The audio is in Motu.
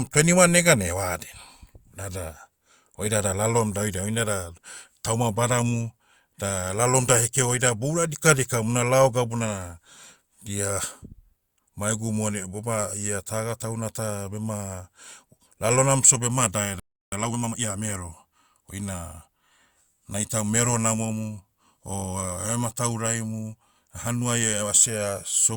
tweni wan neganai vaden, nada, oida da- lalom da oida, oin dada, tauma badamu, da lalom da hekeo oida boura dikadikam na lao gabuna, diah, maegu moni, boma ia taga tauna ta, bema, lalonam so bema dae da lau bema ma ia mero, oina, naitam mero namomu, o, ohematauraimu, hanua evasea, so-